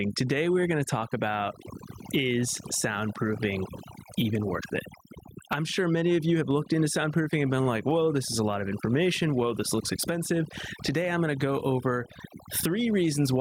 Today, we're going to talk about is soundproofing even worth it? I'm sure many of you have looked into soundproofing and been like, whoa, this is a lot of information. Whoa, this looks expensive. Today, I'm going to go over three reasons